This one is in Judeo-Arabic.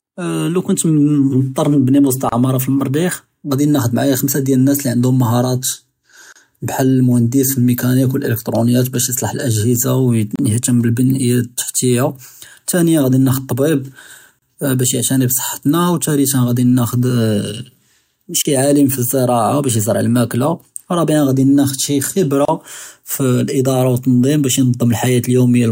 לו כנת מצטר נבני מסתעמרה פי אלמריח׳ ראנדי מעאיא ח׳מסה דיאל אלנאס לי ענדهوم מהאראת בחאל אלמהנדס ואלמיכאניכ ואלאקתראוניכ באש יצלח אלאג׳הזה ויהתם בבניא אלתחתיה, תאניא רא נאח׳ד טביב באש יעתאני בצחתנא, ותאלתא רא נאח׳ד שי עאלם פאזזראעה באש יזרע אלמאכלא, ראבענא רא נאח׳ד שי ח׳בירה פאלהדארה ואלתנ׳דים באש ינ׳דם אלחיאת אליומיה